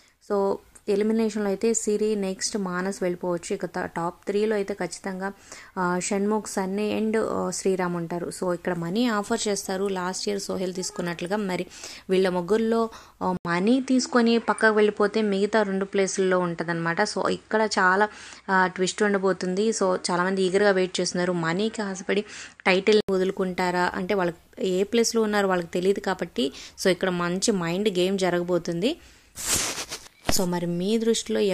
so ఎలిమినేషన్లో అయితే సిరి next Manas వెళ్ళిపోవచ్చు ఇక టాప్ త్రీలో అయితే ఖచ్చితంగా షణ్ముఖ్ సన్నీ అండ్ శ్రీరామ్ ఉంటారు సో ఇక్కడ మనీ ఆఫర్ చేస్తారు లాస్ట్ ఇయర్ సోహెల్ తీసుకున్నట్లుగా మరి వీళ్ళ ముగ్గురులో మనీ తీసుకొని పక్కకు వెళ్ళిపోతే మిగతా రెండు ప్లేసుల్లో ఉంటుందన్నమాట సో ఇక్కడ చాలా ట్విస్ట్ ఉండబోతుంది సో చాలామంది ఈగర్గా వెయిట్ చేస్తున్నారు మనీకి ఆశపడి టైటిల్ని వదులుకుంటారా అంటే వాళ్ళకి ఏ ప్లేస్లో ఉన్నారో వాళ్ళకి తెలియదు కాబట్టి సో ఇక్కడ మంచి మైండ్ గేమ్ జరగబోతుంది సో మరి మీ దృష్టిలో